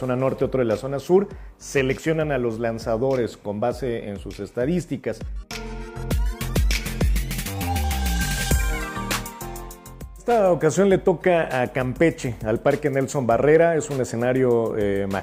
zona norte, otro de la zona sur, seleccionan a los lanzadores con base en sus estadísticas. Esta ocasión le toca a Campeche, al Parque Nelson Barrera. Es un escenario eh,